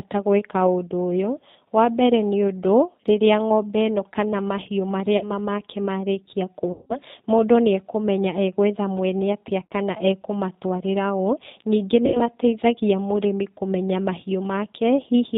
bata gwĩka ũndũ ũyũ, wambere nĩ ũndũ, rĩrĩa ngombe ĩno kana mahiũ marĩa mamake marĩkia kũra, mũndũ nĩakũmenya egwetha mwena atĩa kana ekũmatwarĩra ũũ, ningĩ nĩmateithagia mũrĩmĩ kũmenya mahiũ make, hihi